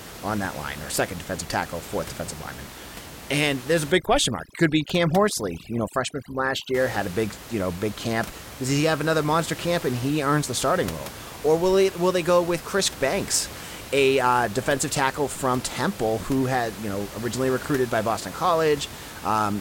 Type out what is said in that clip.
on that line, or second defensive tackle, fourth defensive lineman? And there's a big question mark. Could be Cam Horsley, you know, freshman from last year, had a big, you know, big camp. Does he have another monster camp and he earns the starting role, or will he, will they go with Chris Banks, a uh, defensive tackle from Temple who had, you know, originally recruited by Boston College? Um,